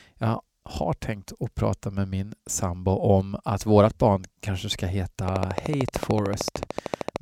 Jag har tänkt att prata med min sambo om att vårt barn kanske ska heta Hate Forest.